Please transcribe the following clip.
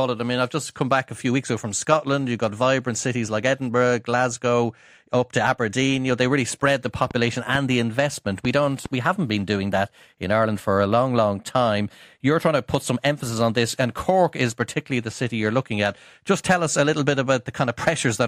it. I mean, I've just come back a few weeks ago from Scotland. You've got vibrant cities like Edinburgh, Glasgow, up to Aberdeen. You know, they really spread the population and the investment. We don't, we haven't been doing that in Ireland for a long, long time. You're trying to put some emphasis on this, and Cork is particularly the city you're looking at. Just tell us a little bit about the kind of pressures that